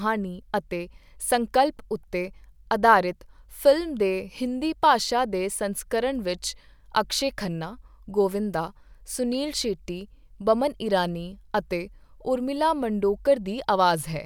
ਕਹਾਣੀ ਅਤੇ ਸੰਕਲਪ ਉੱਤੇ ਅਧਾਰਿਤ ਫਿਲਮ ਦੇ ਹਿੰਦੀ ਭਾਸ਼ਾ ਦੇ ਸੰਸਕਰਣ ਵਿੱਚ ਅਕਸ਼ੈ ਖੰਨਾ ,ਗੋਵਿੰਦਾ, ਸੁਨੀਲ ਸ਼ੈੱਟੀ, ਬਮਨ ਇਰਾਨੀ ਅਤੇ ਉਰਮਿਲਾ ਮਾਤੋਡਕਰ ਦੀ ਆਵਾਜ਼ ਹੈ